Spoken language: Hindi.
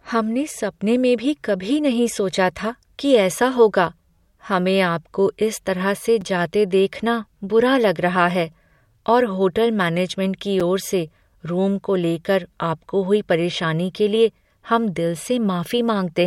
हमने सपने में भी कभी नहीं सोचा था कि ऐसा होगा, हमें आपको इस तरह से जाते देखना बुरा लग रहा है और होटल मैनेजमेंट की ओर से, रूम को लेकर आपको हुई परेशानी के लिए हम दिल से माफी मांगते